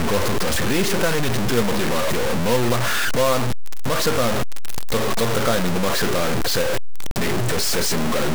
kohtuuttomasti riistetään, niin niiden työmotivaatio on nolla, vaan maksetaan tot, totta kai niin kuin maksetaan se niin kuin tes, Tessin mukainen